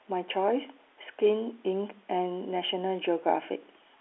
My Choice Skin Inc and National Geographic